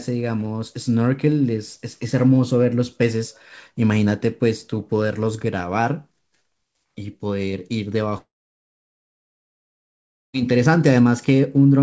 hace, digamos, snorkel, es, es, es hermoso ver los peces. Imagínate pues tú poderlos grabar y poder ir debajo interesante. Además que un dron